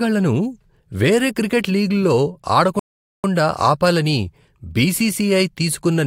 ఆటగాళ్లను వేరే క్రికెట్ లీగ్లలో ఆడకుండా ఆపాలని బీసీసీఐ తీసుకున్న